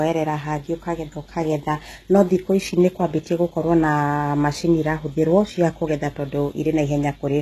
ũkoerera hangĩ ũkagetha ũkagetha, no thikũ ici nĩkwambĩtie gũkorwo na macini irahũthĩrwo cia kũgetha tondũ irĩ na ihenya kũrĩ